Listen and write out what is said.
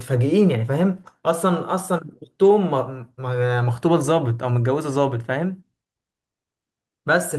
متفاجئين يعني فاهم اصلا اصلا اختهم م- م- مخطوبه ظابط او متجوزه ظابط فاهم بس